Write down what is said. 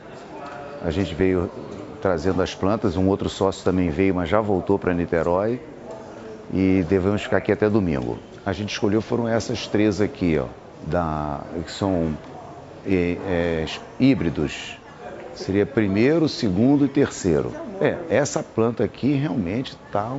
A gente veio trazendo as plantas, um outro sócio também veio, mas já voltou para Niterói. E devemos ficar aqui até domingo. A gente escolheu foram essas três aqui, ó, da, que são é, é, híbridos Seria primeiro, segundo e terceiro. É, essa planta aqui realmente está